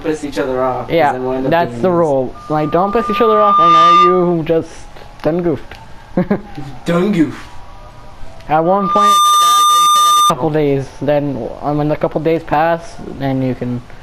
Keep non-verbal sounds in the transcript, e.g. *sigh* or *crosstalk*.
piss each other off. Yeah, that's the this. rule. Like, don't piss each other off. I know you just done goofed. *laughs* done goof. At one point, it stopped until like a couple days. Then, um, when a couple days pass, then you can.